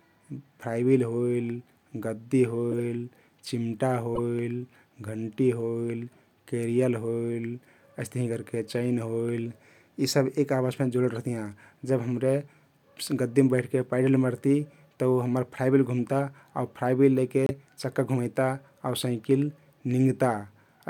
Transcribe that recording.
फ्राइबिल होइल, गद्दी होइल, चिम्टा होइल, घण्टी होइल, केरियल होइल अइस्तहिं करके चैन होइल । यी सब एक आपसमे जोडल रहतियाँ । जब हम्रे गद्दीम बैठके पैडल मरती तउ हम्मर फ्राइबिल घुम्ता आउ फ्राइबिल लैके चक्का घुमैता आउ साइकिल निंग्ता ।